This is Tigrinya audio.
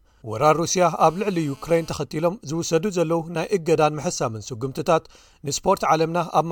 ወራር ሩስያ ኣብ ልዕሊ ዩክራይን ተኸቲሎም ዝውሰዱ ዘለዉ ናይ እገዳን ምሕሳምን ስጉምትታት ንስፖርት ዓለምና ኣብ